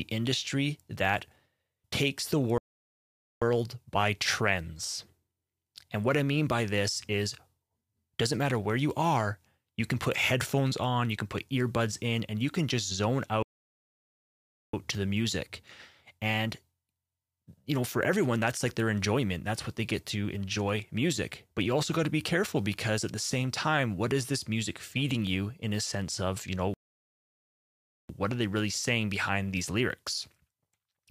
industry that takes the world by trends. And what I mean by this is doesn't matter where you are, you can put headphones on, you can put earbuds in, and you can just zone out to the music. And you know, for everyone, that's like their enjoyment. That's what they get to enjoy music. But you also got to be careful because at the same time, what is this music feeding you in a sense of, you know, what are they really saying behind these lyrics?